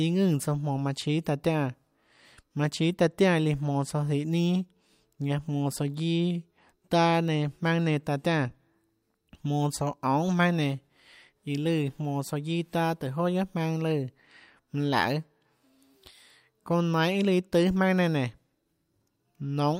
iã ðùnã tsouã jmonå manã chíâ taã tiánã manã chíâ taã tiánã líã jmonå tsouã zihå ninâ ñanã jmonå tsouã guiâ taâ nenã jmaønâ nenã taã tiánã jmonå tsouã ounhâ jmaønâ nenã iã lùã jmonå tsouã guiâ taâ guiohà ùhå joà guiohà jmaønâ lùã mønã laøê çounã nainhå iâ lùã iâ tùâ jmaønâ nenã nénå nounhå